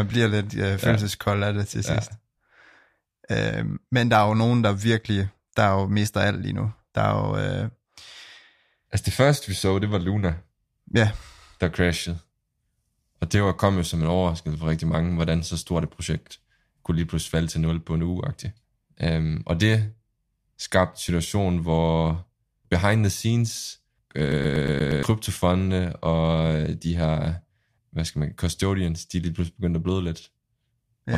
man bliver lidt øh, følelseskold af det til sidst. Ja. Øh, men der er jo nogen, der virkelig, der er jo mister alt lige nu. Der er jo... Øh... Altså det første, vi så, det var Luna. Ja. Der crashede. Og det var kom som en overraskelse for rigtig mange, hvordan så stort et projekt kunne lige pludselig falde til nul på en uge øhm, Og det skabte situationen, situation, hvor behind the scenes øh, kryptofondene og øh, de her hvad skal man, custodians, de lige pludselig begyndte at bløde lidt. Ja. Og